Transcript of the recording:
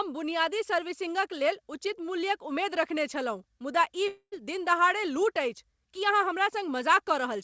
बुनियादी सर्विसिंगक लेल उचित मूल्यक उम्मेद रखने छलहुँ मुदा ई दिनदहाड़े लूट अछि! की अहाँ हमरा सङ्ग मजाक कऽ रहल